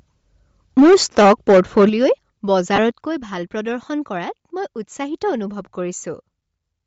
মোৰ ষ্ট'ক পৰ্টফলিঅ'ই বজাৰতকৈ ভাল প্ৰদৰ্শন কৰাত মই উৎসাহিত অনুভৱ কৰিছোঁ।